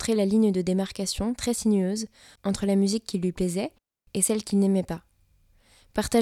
la ligne de démarcation très sinueuse entre la musique qui lui plaisait et celle qu'il n'aimait pas. Partager